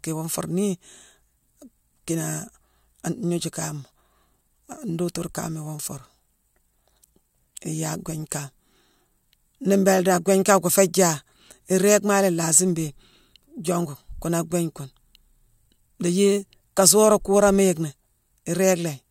ki, iwoo nfuur nii kii naa an gnooju kaama an duutur kaama iwoo nfuur. Iyaa gwéégne kan. Nii mbéélé dan gwéégne kangh goo féé njaa, iréég maala ilaasi mbéé jongu ghuuna ak gwéégne kune. Ni yééye kasuuloré kuurangh mu yick ni, iréégh laa yi.